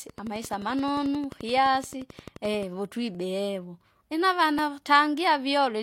amaisa manonu, hiasi eehe votwibihevo, lina avana avu- tangia vyolo